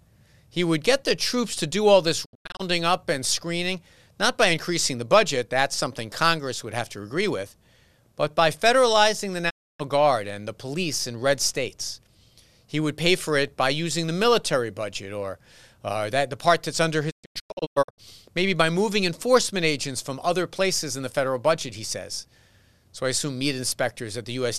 He would get the troops to do all this rounding up and screening, not by increasing the budget, that's something Congress would have to agree with but by federalizing the Guard and the police in red states, he would pay for it by using the military budget or uh, that the part that's under his control, or maybe by moving enforcement agents from other places in the federal budget, he says. So I assume meat inspectors at the